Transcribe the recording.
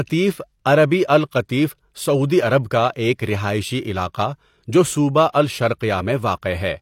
Qatif عربی Al Qatif Saudi Arab کا ایک رہائشی علاقہ جو صوبہ الشرقیہ میں واقع ہے.